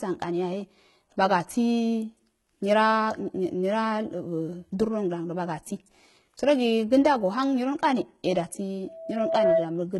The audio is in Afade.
ankani yohe bagosi nyira nyira un un durangan bagoti sərogi kənda go hom nyrol kami ɛ dozi nyir ow koni doda məg